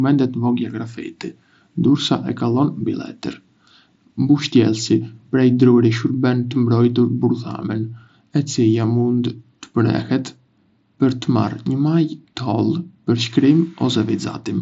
fragmente të vogla grafiti ndërsa e kaloni mbi letër. Mbështjellësi prej druri shërben për të mbrojtur bërthamën, e cila mund të mprehet për të marrë një majë të hollë për shkrim ose vizatim.